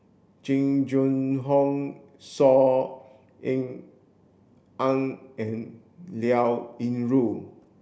Jing Jun Hong Saw Ean Ang and Liao Yingru